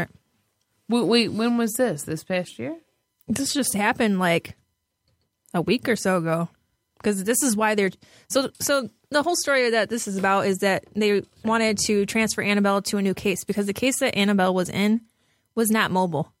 it. Wait, wait, when was this? This past year? This just happened like a week or so ago. Because this is why they're so so the whole story that this is about is that they wanted to transfer Annabelle to a new case because the case that Annabelle was in was not mobile.